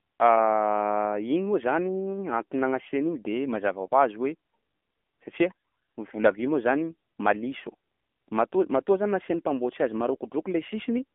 Igny moa zany antony gnanasia an'igny de mazava hoazy hoe satsia ny vola vy moa zany maliso, matoa matoa zany mpamboatsy azy marokodroko lay sisiny